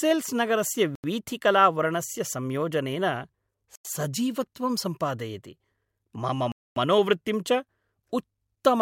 Brussels नगरस्य वीथिकला वर्णस्य संयोजनेन सजीवत्वं सम्पादयति, मम मनोवृत्तिं च उत्तमां